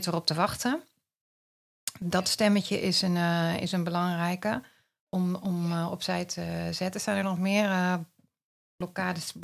erop te wachten. Dat stemmetje is een, eh, is een belangrijke om, om eh, opzij te zetten. Zijn er nog meer uh, blokkades,